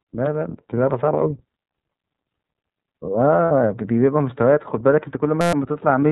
لا لا، دي لعبه صعبه قوي اه بي- بي- بيبقى مستويات خد بالك انت كل مثلا ما تطلع 100